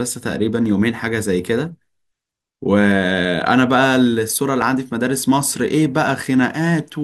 تقريبا يومين حاجة زي كده وانا بقى الصوره اللي عندي في مدارس مصر ايه بقى خناقات